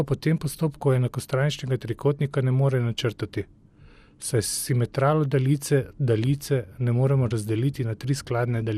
po tem postopku enakostraničnega trikotnika ne more načrtati, saj s simetralo daljice daljice ne moremo razdeliti na tri skladne